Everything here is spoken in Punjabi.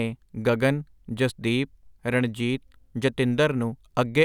ਗਗਨ, ਜਸਦੀਪ, ਰਣਜੀਤ, ਜਤਿੰਦਰ ਨੂੰ ਅੱਗੇ